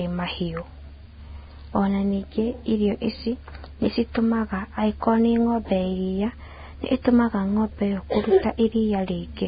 mahiũ. Ona ningĩ irio ici nĩ citũmaga agĩkorwo nĩ ng'ombe ya iria, nĩ itũmaga ng'ombe ĩyo kũruta iria rĩingĩ.